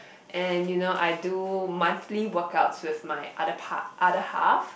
and you know I do monthly workouts with my other part~ other half